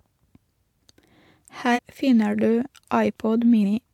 Her finner du iPod Mini